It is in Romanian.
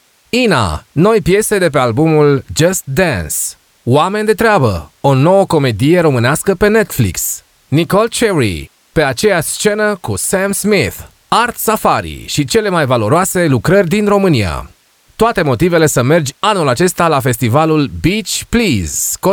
Ina, noi piese de pe albumul Just Dance. Oameni de treabă, o nouă comedie românească pe Netflix. Nicole Cherry, pe aceea scenă cu Sam Smith. Art Safari și cele mai valoroase lucrări din România toate motivele să mergi anul acesta la festivalul Beach Please,